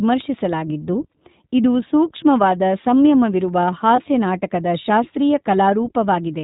ವಿಮರ್ಶಿಸಲಾಗಿದ್ದು, ಇದು ಸೂಕ್ಷ್ಮವಾದ ಸಂಯಮವಿರುವ ಹಾಸ್ಯನಾಟಕದ ಶಾಸ್ತ್ರೀಯ ಕಲಾ ರೂಪವಾಗಿದೆ.